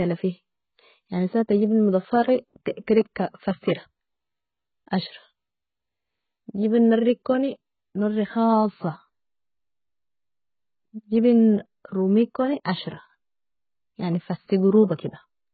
ikhtalafi, yani isata Jebin modafari kedeka fasira ashra, Jebin narikoni nari khalsa, Jebin romikoni ashra yani fasi grouba keda.